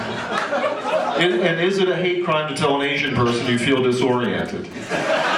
Is, and is it a hate crime to tell an Asian person you feel disoriented?